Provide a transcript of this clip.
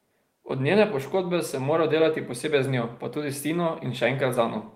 Od njene poškodbe sem moral delati posebej z njo, pa tudi s Tino in še enkrat z Ano.